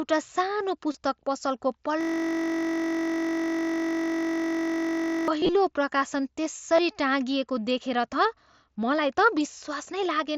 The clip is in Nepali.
एउटा सानो पुस्तक पसलको पल्लो पहिलो प्रकाशन त्यसरी टाँगिएको देखेर त मलाई त विश्वास नै लागेन